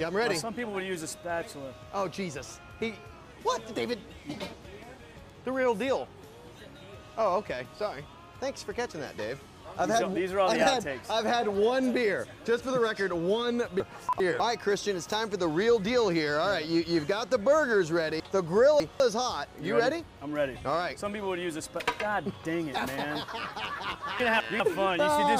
Yeah, I'm ready. Well, some people would use a spatula. Oh, Jesus. He, what, David? the real deal. Oh, okay, sorry. Thanks for catching that, Dave. I've had, these are all I've the had, outtakes. I've had one beer. Just for the record, one beer. All right, Christian, it's time for the real deal here. All right, you, have got the burgers ready. The grill is hot. You, you ready? ready? I'm ready. All right. Some people would use this, but God dang it, man. You're going to have fun. You should just